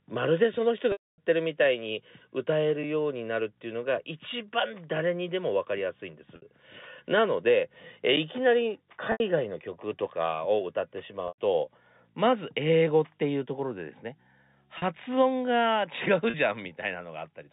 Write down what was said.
まるでその人がてるみたいに歌えるようになるっていうのが一番誰にでも分かりやすいんです。なので、えー、いきなり海外の曲とかを歌ってしまとまず英語っていうところでですね発音が違うじゃんみたいなのがあったりと